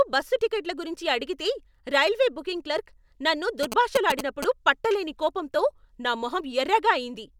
Bus టిక్కెట్ల గురించి అడిగితే రైల్వే బుకింగ్ క్లర్క్ నన్ను దుర్భాషలాడినప్పుడు పట్టలేని కోపంతో నా మొహం ఎర్రగా అయింది.